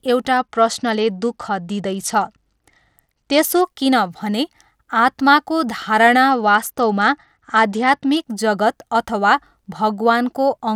एउटा प्रश्नले दुख दिँदैछ। त्यसो किन भने आत्माको धारणा वास्तवमा आद्यात्मिक जगत् अथवा भगवानको